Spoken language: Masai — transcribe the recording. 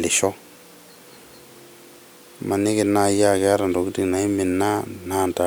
atalisho , mmaniki nai aa keeta ntokitin naimina anaa ntare